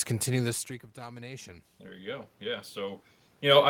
continue this streak of domination. There you go. Yeah. So, you know,